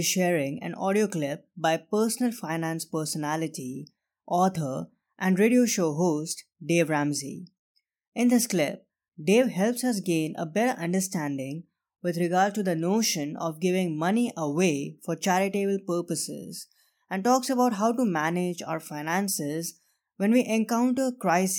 sharing an audio clip by personal finance personality, author, and radio show host Dave Ramsey. In this clip, Dave helps us gain a better understanding with regard to the notion of giving money away for charitable purposes and talks about how to manage our finances when we encounter crises